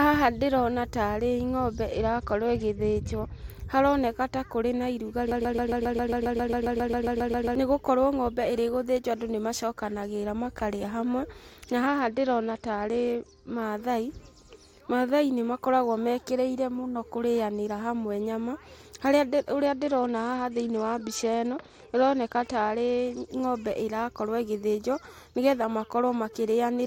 Haha ndĩrona tarĩ ng'ombe ĩrakorwo ĩgĩthĩnjwo. Haroneka ta kũrĩ na iruga nĩ gũkorwo ng'ombe ĩrĩ gũthĩnjwo andũ nĩ macokanagĩrĩra makarĩa hamwe, na haha ndĩrona tarĩ maathai. Maathai nĩ makoragwo mekĩrĩire mũno kũrĩanĩra hamwe nyama. Ũrĩa ndĩrona haha thĩinĩ wa mbica ĩno, haroneka ta arĩ ng'ombe ĩrakorwo ĩgĩthĩnjwo, nĩgetha makorwo makĩrĩanĩra